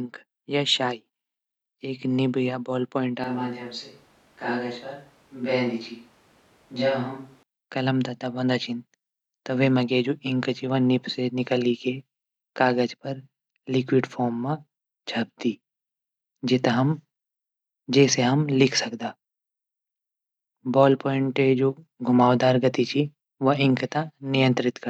इंक या स्याई एक निब या बॉल प्वाइंट माध्यम से कागज पर बैहंदी च। जब हम कलम तै दबांदा छन तब वेमा जू इंक निब से निकली की कागज पर लिक्विड फॉम मा छपदी। जैसे हम लिख सकदा। बॉल प्वाइंट जू घुमावदार गति च व इंक तै नियंत्रित